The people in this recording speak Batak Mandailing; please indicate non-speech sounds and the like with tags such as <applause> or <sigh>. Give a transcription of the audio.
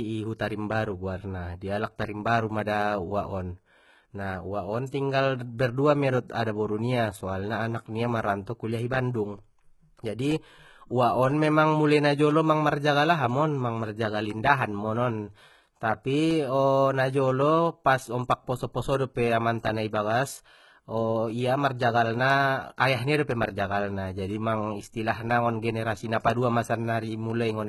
i hutarimbaru goarna jadi alak tarimbaru mada uak on na uak on tinggal berdua mia dot adaboru nia soalna anak nia maranto kuliah i bandung jadi uak on memang mulai najolo mang marjagal aha mon mang marjagal indahan mon on tapi <hesitation> najolo pas ompak poso poso dope amanta na i bagas <hesitation> ia marjagalna ayah nia dope marjagalna jadi mang istilahna ngon generasi na padua ma sannari i mulai ngon